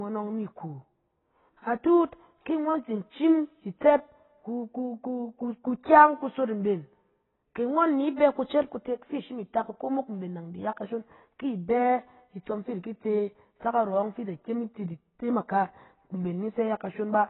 ngɔn ɔong mi ku. Atut ki ngɔn tsin shim i tsɛt ku-ku-ku-kukyang kusot mben, ke ngɔn ni bɛ kucɛɛt kutek fi i shim i tak iko mok mben nang bin ya kashon, ki i bɛ itsɔm fi i di ki tse sak arɔ yɔng fi i da tsi kyem i di temaka mben ni ya kashon ba,